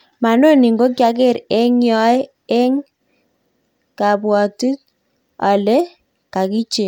manoni ngokiageer eng' yoe eng' taiabwoti ale kakicheng'u